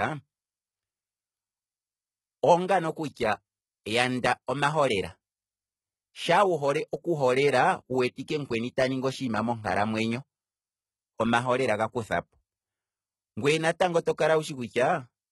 oongno kutya, yanda omaholela, shaa wu holeokuholelaa, wu wete ike mukweni ta ningi otshiima monkalamwenyo, omaholela gaku thapo, ngwee natango tokala wutyi kutya,